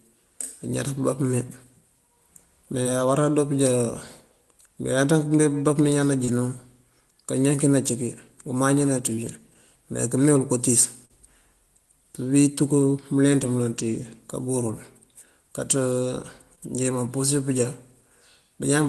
añaţ pëbá pëme. Me awará do pëjá mënyëláanţank pëbá pëme ñaan najín kañan kinacíki, umaaña wina ţíij wí me këmewul kootíis. Pëbíi tuk mënleenţ mëloŋ ţí kabúrul kaţ njí mampursir pëjá bañaan